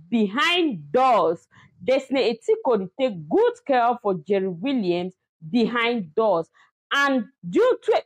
behind doors. Desne Etikoni take good care for Jerry Williams behind doors. And due to